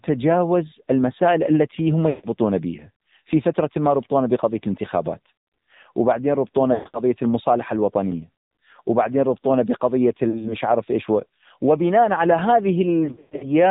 نتجاوز المسائل التي هم يربطون بها في فترة ما ربطونا بقضية الانتخابات وبعدين ربطونا بقضية المصالحة الوطنية وبعدين ربطونا بقضية مش عارف إيش و... وبناء على هذه الجدليات